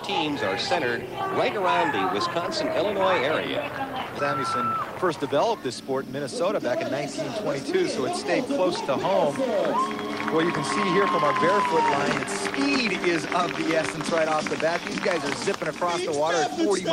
teams are centered right around the Wisconsin-Illinois area. Samuelson first developed this sport in Minnesota back in 1922, so it stayed close to home. Well, you can see here from our barefoot line that speed of the essence right off the bat. These guys are zipping across the water at 40